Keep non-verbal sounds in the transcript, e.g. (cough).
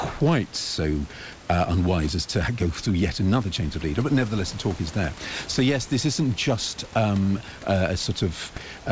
quite so uh, unwise as to (laughs) go through yet another change of leader, but nevertheless, the talk is there. So, yes, this isn't just um, uh, a sort of